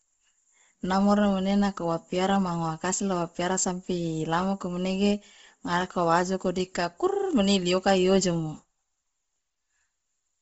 namoro mane nako wa piara mangoakasi la wa piara sampe ilamoko manege ngaro ka waajoko dika kurrr mane ilioka iojomo.